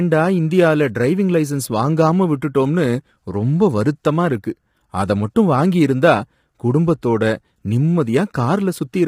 ஏன்டா இந்தியால driving licence வாங்காம விட்டுடோம்னு ரொம்ப வருத்தமா இருக்கு. அத மட்டும் வாங்கி இருந்தா குடும்பத்தோட நிம்மதியா கார்ல சுத்தி